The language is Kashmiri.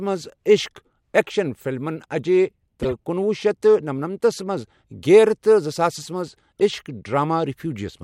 منٛز عٔشٕق ایکشن فلمَن اجے تہٕ کنۄہ شیتھ نمنمت تھس منٛز گیئر، تہٕ زٕساسَس منٛز عٔشٕق ڈرامہ ریفیوجی